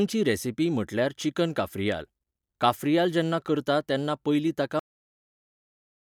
गोंयची रेसिपी म्हटल्यार चिकन काफ्रियाल. काफ्रियाल जेन्ना करता तेन्ना पयलीं ताका